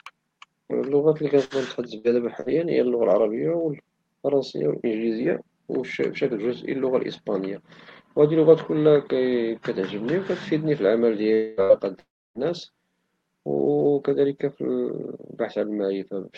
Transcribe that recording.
اللغات لي كنقدر نهدر بها حاليا هي اللغة العربية الفرنسية الإنجليزية وبشكل جزئي الاسبانية، وهدي لغات كلها كتعجبني وكتفيدني في العمل ديالي العلاقات الناس وكذلك في البحث على المعرفة